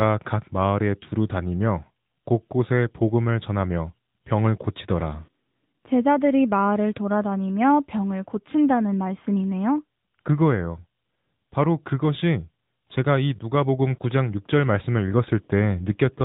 각 마을에 두루 다니며 곳곳에 복음을 전하며 병을 고치더라. 제자들이 마을을 돌아다니며 병을 고친다는 말씀이네요. 그거예요. 바로 그것이 제가 이 누가복음 9장 6절 말씀을 읽었을 때 느꼈던